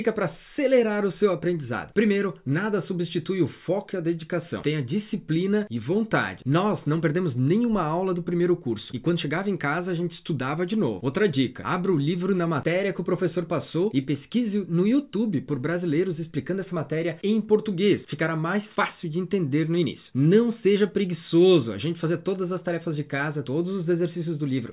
para acelerar o seu aprendizado. Primeiro, nada substitui o foco e a dedicação. Tenha disciplina e vontade. Nós não perdemos nenhuma aula do primeiro curso e quando chegava em casa a gente estudava de novo. Outra dica: abra o livro na matéria que o professor passou e pesquise no YouTube por brasileiros explicando essa matéria em português. Ficará mais fácil de entender no início. Não seja preguiçoso. A gente fazer todas as tarefas de casa, todos os exercícios do livro